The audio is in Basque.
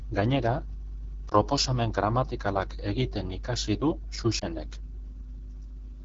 Gainera, proposamen gramatikalak egiten ikasi du Xuxenek.